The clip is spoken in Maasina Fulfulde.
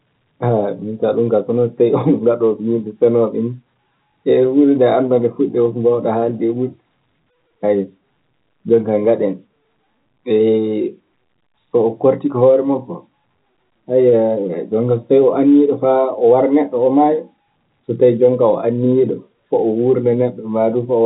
Mi kaa ɗum kaa so wanaa so tawi, on ngaɗooɓe yimɓe fenooɓe nii. huunde nde anndaa nde fuɗɗi won ko mbawɗaa haalde e mum naa. jonkaa ngaɗen so o kortike hoore makko so tawi jonkaa o anniyiiɗo faa oo wara neɗɗo, oo maaya. So tawi jonkaa o anniyiiɗo faa o wurna neɗɗo ma fuu faa oo